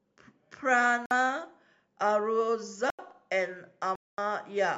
Pranav Aurangzeb and Amartya